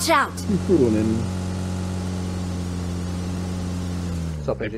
out! He's running. What's up,